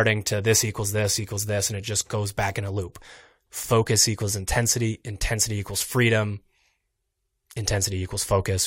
to this equals this equals this, and it just goes back in a loop. Focus equals intensity, intensity equals freedom, intensity equals focus.